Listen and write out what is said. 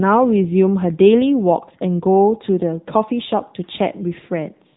now resume her daily walks and go to the coffee shop to chat with friends